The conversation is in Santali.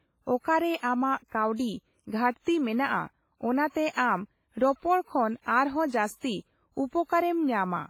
ᱚᱠᱟᱨᱮ ᱟᱢᱟᱜ ᱠᱟᱹᱣᱰᱤ ᱜᱷᱟᱴᱛᱤ ᱢᱮᱱᱟᱜᱼᱟ, ᱚᱱᱟᱛᱮ ᱟᱢ ᱨᱚᱯᱚᱲ ᱠᱷᱚᱱ ᱟᱨᱦᱚᱸ ᱡᱟᱹᱥᱛᱤ ᱩᱯᱠᱟᱹᱨ ᱮᱢ ᱧᱟᱢᱼᱟ ᱾